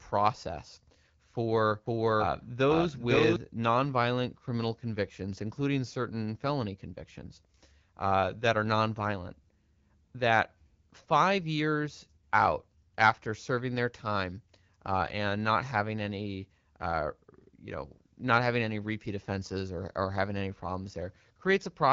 process for uh, those with nonviolent criminal convictions, including certain felony convictions uh, that are nonviolent, that five years out after serving their time, uh, and not having any, uh, you know, not having any repeat offenses or, or having any problems there creates a